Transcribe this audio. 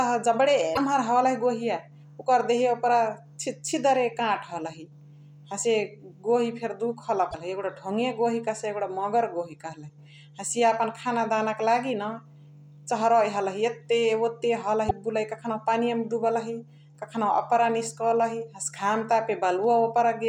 कतहार जबडे नम्हर हलही गोहिया ओकर देहिया ओपरा छेद छेद रे काट हलही । हसे गोही फेरी दु खलका यगुडा ढोगिया गोही यगुडा मगर गोही कहलहि । हसे यापन खाना दाना क लागि न छरै हलही एते वोते हलही बुलाई । कखानहु पनिया मा डुब्लही कखानहु ओपरा निस्कलही हसे घम तापे बलुवा ओपरा